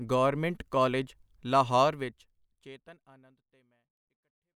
government college, Lahore ਵਿਚ ਚੇਤਨ ਆਨੰਦ ਤੇ ਮੈਂ ਇਕੱਠੇ